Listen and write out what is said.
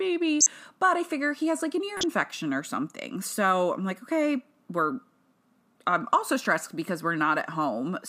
baby. But I figure he has like an ear infection or something. So I'm like, okay, we're I'm also stressed because we're not at home.